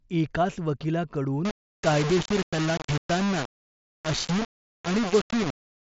एकाच वकिलाकडून कायदेशीर सल्ला घेताना, अशील आणि वकील